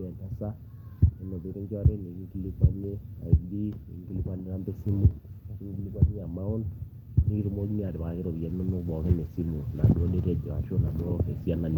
mpesa yiolo piikinchori nikinkilikuani ID nikinkilikuani inamba esimu nikinkilikuani amount nikitumokini atipikaki iropiyiani inonok pookin esimu naaduo nitejo ashu naduo siana niyieu.